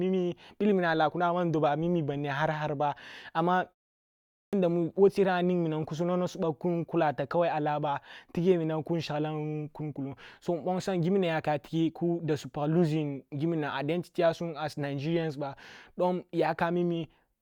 mimi, ъilminam a lah kulung amma ndoba mimi har har ba amma yanda bo tram a nigminam khisu nono su bal kun kulata kawai a lah ba, tighe minam kun shaglam kun kulung, so nbonsam giminna yaka tighe kuh dasu pag loosing identity yasum as nigerians ba, ɗom yaka a mimi